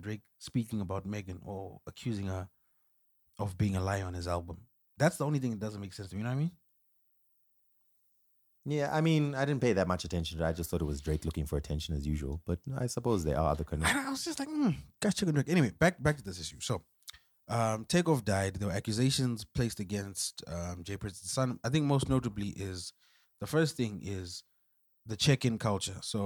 Drake speaking about Megan or accusing her of being a liar on his album. That's the only thing that doesn't make sense to me. You know what I mean? Yeah, I mean, I didn't pay that much attention I just thought it was Drake looking for attention as usual. But I suppose there are other connections. I was just like, mm, guys, chicken Drake. Anyway, back back to this issue. So, um, Takeoff died. There were accusations placed against um, J. Prince's son. I think most notably is the first thing is the check-in culture.